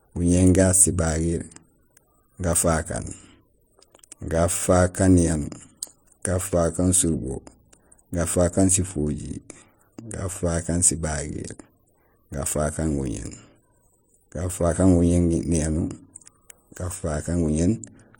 guñéén gaat sibagiir, gafaak aan, gafak aan niyanuur, gafaak aan surubo, gafaak aan sifojiir, gafaak aan sibagiir, gafaak aan futook, gafaak aan futook niyanuur, gafaak aan futook surubo, gafaak aan futook sifojiir, gafaak aan futook sibagiir, gafaak aan guñéén, gafaak aan guñéén niyanuur, gafaak aan guñéén